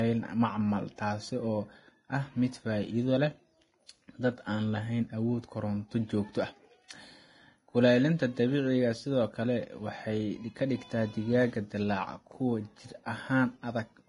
kulayn macmal ah, taasoo ah mid faa’iido u leh dadka aan lahayn awood koronto joogto ah. Kulaylinta dabiiciga ah sidoo kale waxay ka dhigtaa digaagga dilaaca kuwo jidh ahaan adag